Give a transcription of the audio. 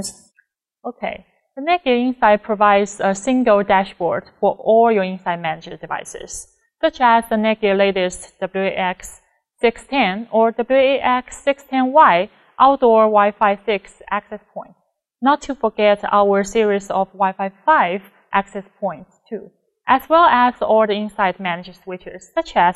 Okay, the Netgear Insight provides a single dashboard for all your Insight Manager devices, such as the Netgear latest WAX610 or WAX610Y outdoor Wi-Fi 6 access points. Not to forget our series of Wi-Fi 5 access points too, as well as all the Insight managed switches, such as